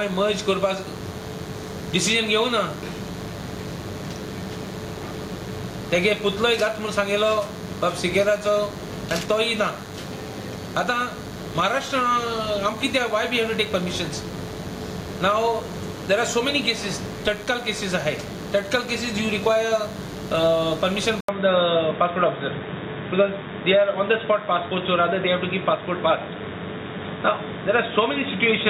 मर्ज करपाक डिसिजन घेवं ना तेगे पुतलोय घात म्हूण सांगेलो बाब सिकेराचो आनी तोय ना आता महाराष्ट्र आमकां कित्याक why be have to take permissions now there are so many cases tatkal cases आहाय tatkal cases you require permission from the passport officer because they are on the spot passport so rather they have to give passport fast Now, there are so many situations,